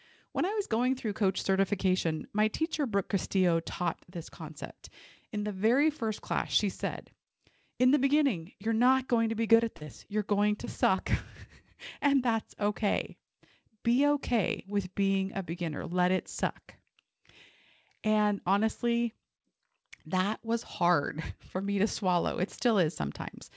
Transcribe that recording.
When I was going through coach certification, my teacher, Brooke Castillo, taught this concept. In the very first class, she said, In the beginning, you're not going to be good at this. You're going to suck. and that's okay. Be okay with being a beginner. Let it suck. And honestly, that was hard for me to swallow. It still is sometimes.